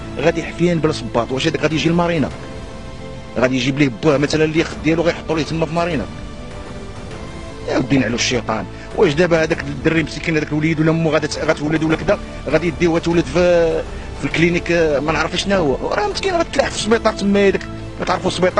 غادي حفيان بلا صباط واش هذاك غادي يجي المارينا غادي يجيب ليه باه مثلا اللي يخد ديالو غيحطوا ليه تما في مارينا يا ودي نعلو الشيطان واش دابا هذاك الدري مسكين هذاك الوليد ولا امه غادي غتولد ولا كذا غادي يديوها تولد في في الكلينيك آه، ما نعرف شنو هو راه مسكين غتلاح في السبيطار تما هذاك ما تعرفوا السبيطار